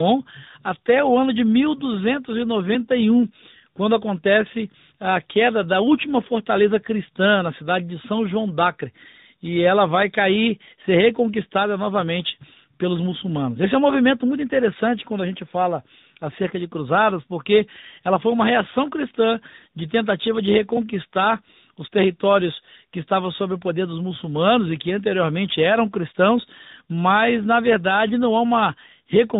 até o ano de 1291, quando acontece a queda da última fortaleza cristã na cidade de São João d'Acre e ela vai cair, ser reconquistada novamente pelos muçulmanos. Esse é um movimento muito interessante quando a gente fala acerca de cruzadas, porque ela foi uma reação cristã de tentativa de reconquistar os territórios que estavam sob o poder dos muçulmanos e que anteriormente eram cristãos, mas na verdade não há uma